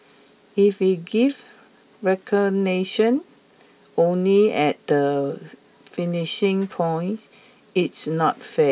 if we give recognition only at the finishing point it's not fair